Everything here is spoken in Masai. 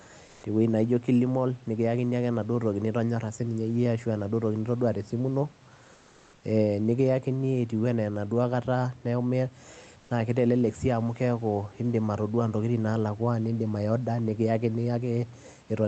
te wuei naijo Kili mall [cs, nekiyakini ake enaduo toki nitonyora sininye iyie ashu aa enaduo toki nitodua te simu ino. Ee nekiyakini etiu enaa enaduo kata, naake itelelek sii ake amu keeku iindim atodua intokitin naalakua, niindim aiorder nekiyakini ake